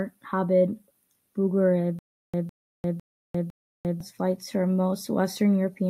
- Habib Bourguiba has flights from most Western European